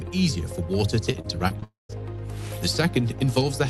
easier for water to interact The second involves the